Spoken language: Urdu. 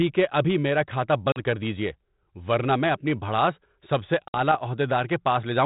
کے ابھی میرا کھاتہ بند کر دیجیے، ورنہ میں اپنی بھڑاس سب سے عہدہ دار کے پاس لے جاؤں